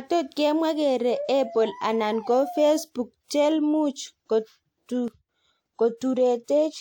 Matotkemwa kere apple anan ko facebook chelmuch koturetech